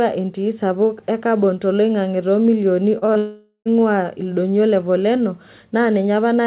entii sapuk e kabon toloingange tomilionini nainguaa ildonyio le voleno naa ninye apa